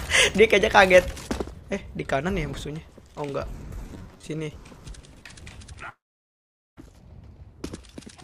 dia kayaknya kaget eh di kanan ya musuhnya oh enggak sini